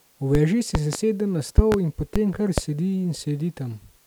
V veži se sesede na stol in potem kar sedi in sedi tam.